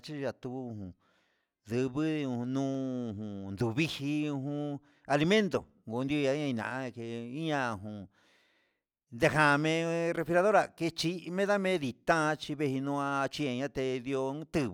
tu un ndevii ndunuu jun, nduviji jun alimento nduni noina ke nia jun, ndejame refrijeradora dekechi edame nditan chí veinua chinachinate ndio tungue